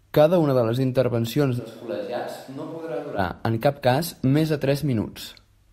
Cada una de les intervencions dels col·legiats no podrà durar, en cap cas, més de tres minuts.